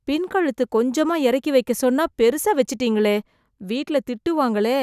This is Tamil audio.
பின்கழுத்து கொஞ்சமா எறக்கி வைக்க சொன்னா, பெருசா வெச்சிட்டீங்களே.. வீட்ல திட்டுவாங்களே..